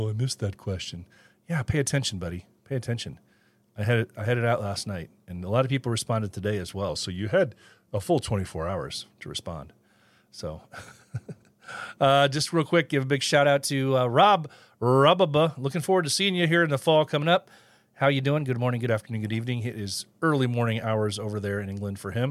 I missed that question. Yeah, pay attention, buddy. Pay attention. I had it, I had it out last night, and a lot of people responded today as well. So you had a full 24 hours to respond. So Uh, just real quick, give a big shout out to uh, Rob Rababa. Looking forward to seeing you here in the fall coming up. How you doing? Good morning, good afternoon, good evening. It is early morning hours over there in England for him.